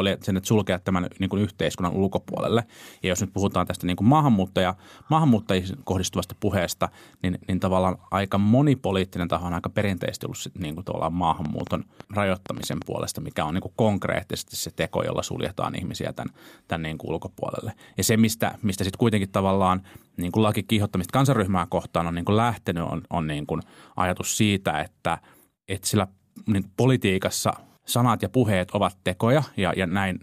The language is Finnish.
sen, että sulkea tämän niin kuin yhteiskunnan ulkopuolelle. Ja jos nyt puhutaan tästä niin kuin maahanmuuttaja, maahanmuuttajien kohdistuvasta puheesta, niin, niin tavallaan aika monipoliittinen taho on aika perinteisesti ollut sit, niin kuin maahanmuuton rajoittamisen puolesta, mikä on niin kuin konkreettisesti se teko, jolla suljetaan ihmisiä tämän, tämän niin kuin ulkopuolelle. Ja se, mistä, mistä sitten kuitenkin tavallaan niin kuin laki kiihottamista kansanryhmää kohtaan on niin kuin lähtenyt, on, on niin kuin ajatus siitä, että, että sillä niin politiikassa sanat ja puheet ovat tekoja ja, ja näin,